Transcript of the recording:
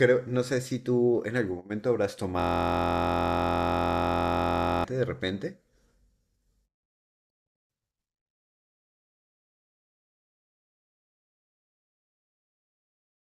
creo, no sé si tú en algún momento habrás tomado de repente.